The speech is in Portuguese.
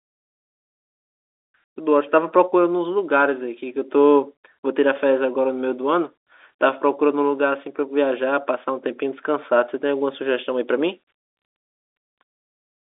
Tudo ótimo. Tava procurando uns lugares aqui, que eu tô... Vou tirar férias agora no meio do ano. Tava procurando um lugar assim pra eu viajar, passar um tempinho descansado. Você tem alguma sugestão aí pra mim?